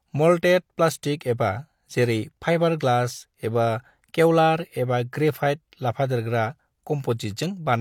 moulded plastic एबा जेरै fibre glass एबा केवलार एबा ग्रेफाइट लाफादेरग्रा कम्प'जिटजों